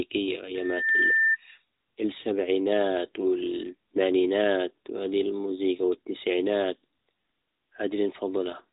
ايامات السبعينات والتمانينات وهذي الموسيقى والتسعينات هذي اللي نفضلها